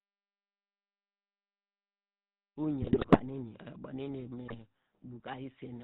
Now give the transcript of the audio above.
yon uyen uvia neni, oyor ubo nu eni ekuru me buka isen nu